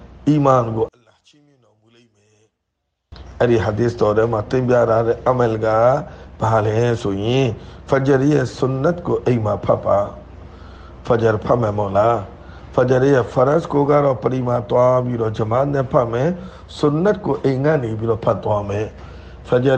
အီမန်ကိုအလ္လာဟ်ချီးမြှင့်တော်မူလိမ့်မယ်အဲ့ဒီဟာဒီသ်တော်ထဲမှာသင်ပြထားတဲ့အမလ်ကဘာလဲဆိုရင်ဖဂျရီရဲ့ဆွန်နတ်ကိုအိမ်မှာဖတ်ပါဖဂျရဖတ်မယ်မို့လားဖဂျရီရဲ့ဖရစ်ကိုကတော့ပရိမာသွားပြီးတော့ဂျမတ်နဲ့ဖတ်မယ်ဆွန်နတ်ကိုအိမ်ကနေပြီးတော့ဖတ်သွားမယ်ဖဂျရ